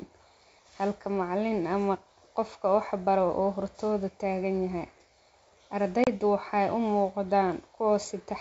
Halka macalin ama qofka waxbaro u hortooda taaganyahy ardayda waxay u muqdan kuwa si